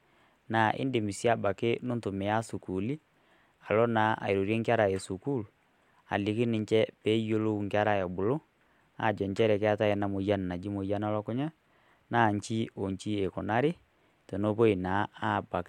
naa indim abaiki nintumiya isukuli alo naa airorie inkera e sukuul, aliki ninche pee eyiolou inkera ebulu ajo nchere keatai ena moyian naji emoyian o lukunya, naa inchi o nchi eikunaari, tenepuoi naa abak